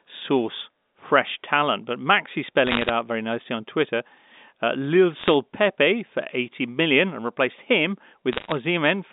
source fresh talent, but Maxi spelling it out very nicely on Twitter uh, Lille sold Pepe for 80 million and replaced him with Osimhen